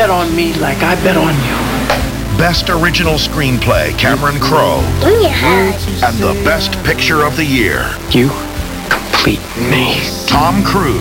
bet on me like I bet on you. Best Original Screenplay Cameron Crowe. Give oh, And the Best Picture of the Year. You complete me. Tom Cruise,